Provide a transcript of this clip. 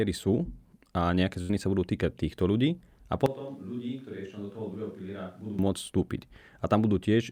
sú a nejaké zmeny sa budú týkať týchto ľudí a potom ľudí, ktorí ešte do toho druhého piliera budú môcť vstúpiť. A tam budú tiež